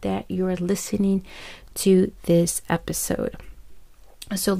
that you're listening to this episode. So